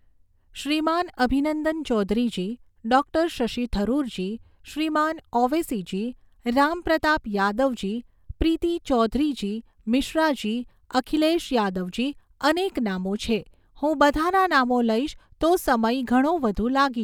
શ્રીમાન અભિનંદન ચૌધરીજી, ડોક્ટર શશી થરુરજી, શ્રીમાન ઔવેસીજી, રામપ્રતાપ યાદવજી, પ્રીતિ ચૌધરીજી, મિશ્રાજી, અખિલેશ યાદવજી, અનેક નામો છે, હું બધાના નામો લઈશ તો સમય ઘણો વધુ લાગી